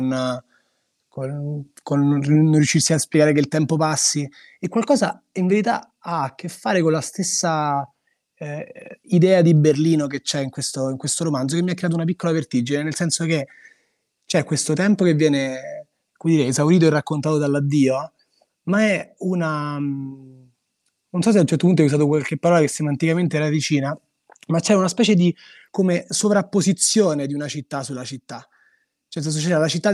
con, con, con non riuscirsi a spiegare che il tempo passi e qualcosa in verità ha a che fare con la stessa eh, idea di Berlino che c'è in questo, in questo romanzo che mi ha creato una piccola vertigine, nel senso che c'è questo tempo che viene, come dire, esaurito e raccontato dall'addio, ma è una non so se a un certo punto hai usato qualche parola che semanticamente era vicina, ma c'è una specie di come sovrapposizione di una città sulla città. Cioè, se c'era la città